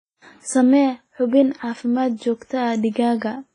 Samee hubin caafimaad oo joogto ah digaaggaaga.